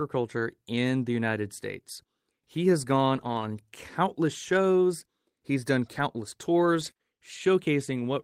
agriculture in the United States. He has gone on countless shows, he's done countless tours showcasing what